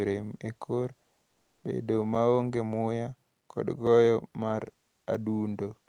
rem e kor, bedo maonge muya, kod goyo mar adundo.